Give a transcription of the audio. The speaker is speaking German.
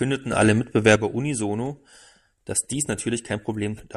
verkündeten alle Mitbewerber unisono, dass dies natürlich kein Problem